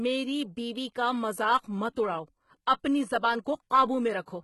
میری بیوی کا مذاق مت اڑاؤ! اپنی زبان کو قابو میں رکھو!